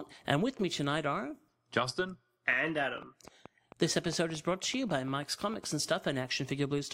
and with me tonight are Justin and Adam. This episode is brought to you by Mike's Comics and Stuff and ActionFigureBlues.com.